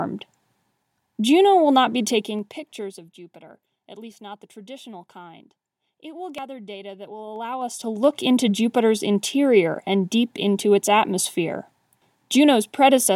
Juno will not be taking pictures of Jupiter, at least not the traditional kind. It will gather data that will allow us to look into Jupiter's interior and deep into its atmosphere. Juno's predecessor,